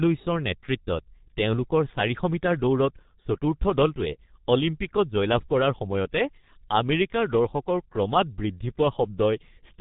লুইছৰ নেতৃত্বত তেওঁলোকৰ চাৰিশ মিটাৰ দৌৰত চতুৰ্থ দলটোৱে অলিম্পিকত জয়লাভ কৰাৰ সময়তে আমেৰিকাৰ দৰ্শকৰ ক্ৰমাৎ বৃদ্ধি পোৱা শব্দই